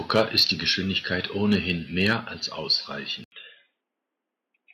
Drucker ist die Geschwindigkeit ohnehin mehr als ausreichend.